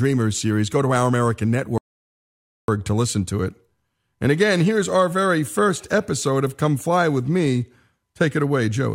Dreamers series. Go to ouramericannetwork.org to listen to it. And again, here's our very first episode of Come Fly With Me. Take it away, Joey.